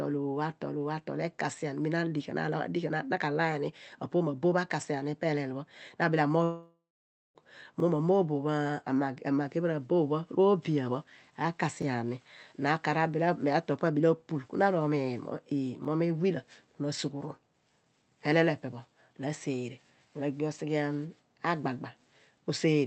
oro atol ooo atol ekasian bru na di ka na ka laiyni apoqh ma boqh pho akasiani pa elell na bile amoghi mumo oobiam pho abiph pho amagi pho akasian ku akaar atol pa abile apul na ro omiin mo ma willa kuna asuqhuon elell pho epe pho ku na sereh ku agbi osighe agbagba osereh